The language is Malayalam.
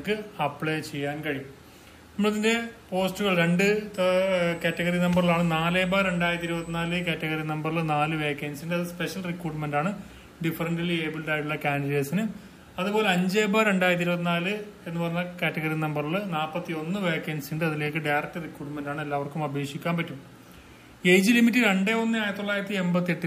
നിങ്ങൾക്ക് അപ്ലൈ ചെയ്യാൻ കഴിയും നമ്മളിതിൻ്റെ പോസ്റ്റുകൾ രണ്ട് കാറ്റഗറി നമ്പറിലാണ് നാല് ബാർ രണ്ടായിരത്തി ഇരുപത്തിനാല് കാറ്റഗറി നമ്പറിൽ നാല് വേക്കൻസിൻ്റെ അത് സ്പെഷ്യൽ റിക്രൂട്ട്മെൻ്റ് ആണ് ഡിഫറൻ്റലി ഏബിൾഡ് ആയിട്ടുള്ള കാൻഡിഡേറ്റ്സിന് അതുപോലെ അഞ്ച് ബാർ രണ്ടായിരത്തി ഇരുപത്തിനാല് എന്ന് പറഞ്ഞ കാറ്റഗറി നമ്പറിൽ നാൽപ്പത്തി ഒന്ന് വേക്കൻസിൻ്റെ അതിലേക്ക് ഡയറക്റ്റ് റിക്രൂട്ട്മെൻ്റ് ആണ് എല്ലാവർക്കും അപേക്ഷിക്കാൻ പറ്റും ഏജ് ലിമിറ്റ് രണ്ട് ഒന്ന് ആയിരത്തി തൊള്ളായിരത്തി എൺപത്തി